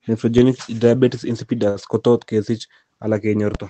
Nephrogenic diabetes insipidus kotot kesich ala kenyorta